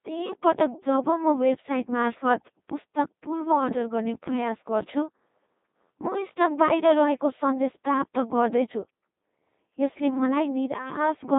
प्रत्येक पटक जब म वेबसाइटमार्फत पुस्तक पूर्व अर्डर गर्ने प्रयास गर्छु, म स्टकबाहिर रहेको सन्देश प्राप्त गर्दैछु, यसले मलाई निराश